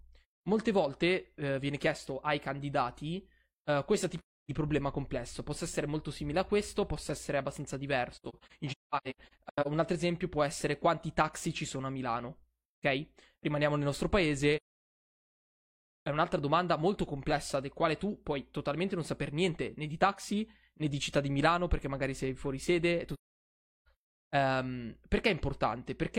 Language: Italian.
Molte volte eh, viene chiesto ai candidati eh, questa tipologia problema complesso possa essere molto simile a questo, possa essere abbastanza diverso. In generale, uh, un altro esempio può essere quanti taxi ci sono a Milano. Ok? Rimaniamo nel nostro paese un'altra domanda molto complessa del quale tu puoi totalmente non saper niente né di taxi né di città di Milano perché magari sei fuori sede e tutto Um, perché è importante? Perché